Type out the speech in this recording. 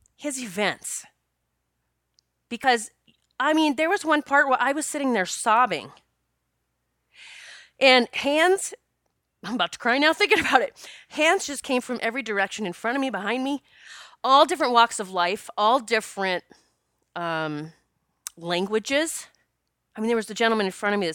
his events because I mean, there was one part where I was sitting there sobbing, and hands. I'm about to cry now thinking about it. Hands just came from every direction in front of me, behind me, all different walks of life, all different um, languages I mean, there was the gentleman in front of me that